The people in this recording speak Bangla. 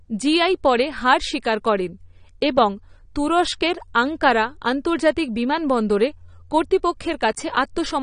জিআই পরে হার স্বীকার করেন এবং তুরস্কের আঙ্কারা আন্তর্জাতিক বিমানবন্দরে কর্তৃপক্ষের কাছে আত্মসমর্পণ